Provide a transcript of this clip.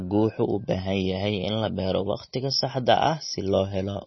wuxuu u baahan yahay in la beero wakhtiga saxda ah si loo helo